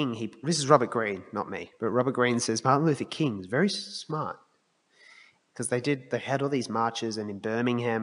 he this is Robert Greene, not me, but Robert Greene says Martin Luther King is very smart because they did they had all these marches and in Birmingham